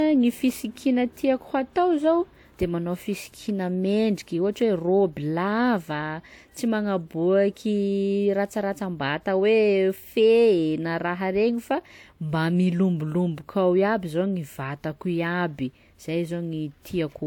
gny fisikina tiako ho atao zao de manao fisikina mendriky ohatra hoe raoby lava, tsy magnaboaky rantsarantsam-bata hoe fe na raha regny fa mba milombolomboka ao iaby zao gny vatako iaby, zay zao gny tiako